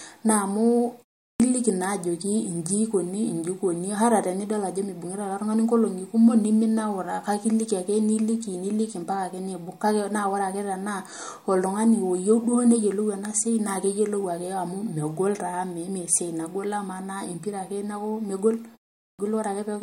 na amu iliki naa ajoki iji ikoni iji ikoni ata tenidol ajo mibung'ita ele tung'ani nkolong'i kumok, niminaura. Kake iliki ake niliki niliki mpaka ake niibung'. Kake na ore ake tenaa oltung'ani oyieu duo neyiolou enasiai na keyiolou ake amu megol taa mesiai nagol amaa naa empira ake neeku, megol ore ake peku